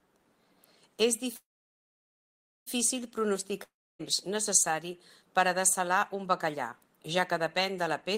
És difícil pronosticar temps necessari per a dessalar un bacallà, ja que depèn de la